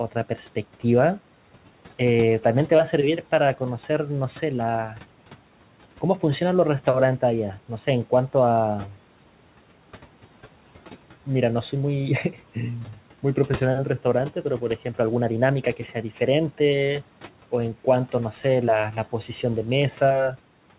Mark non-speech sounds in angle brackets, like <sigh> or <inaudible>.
otra perspectiva, eh, también te va a servir para conocer, no sé, la, cómo funcionan los restaurantes allá. No sé, en cuanto a Mira, no soy muy, <laughs> muy profesional en el restaurante, pero por ejemplo, alguna dinámica que sea diferente, o en cuanto, no sé, la, la posición de mesa,